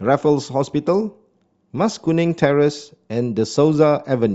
Raffles Hospital Mas Kuning Terrace and De Souza Avenue